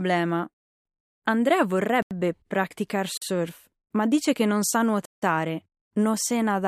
problema. Andrea vorrebbe practicar surf, ma dice che non sa nuotare. No sé